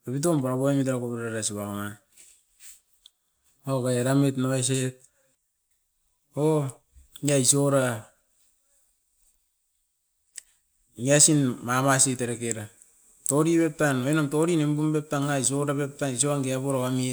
Eva taum pura poimit era koporioro ois ponga, owa koi era mit nangai siit, o ni aisi oura. Niaisin mavasit era kera, todi pep tan oinon todi nimpum pep tan ais mawata pep tan oisi wanke aboro amit.